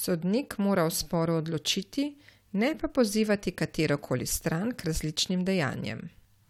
Sodnik mora o sporu odločiti, ne pa pozivati katero koli stran k različnim dejanjem.